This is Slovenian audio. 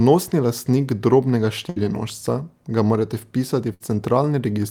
ponosni lastnik drobnega štirinožca, ga morate vpisati v centralni register